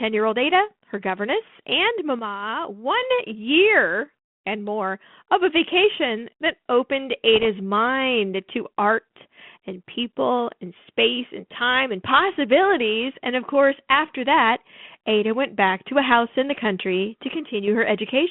10 year old Ada, her governess, and Mama, one year and more of a vacation that opened Ada's mind to art and people and space and time and possibilities. And of course, after that, Ada went back to a house in the country to continue her education